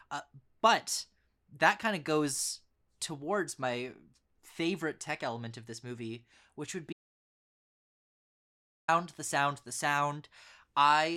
Uh, but that kind of goes towards my favorite tech element of this movie, which would sound, the sound, the sound. I